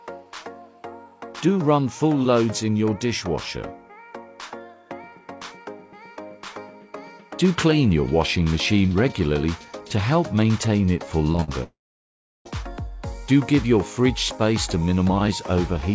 Do run full loads in your dishwasher. Do clean your washing machine regularly to help maintain it for longer. Do give your fridge space to minimize overheating.